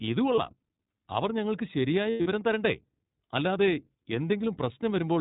ഇതുകൊള്ളാം. അവർ ഞങ്ങൾക്ക് ശരിയായ വിവരം തരണ്ടേ, അല്ലാതെ എന്തെങ്കിലും പ്രശ്നം വരുമ്പോൾ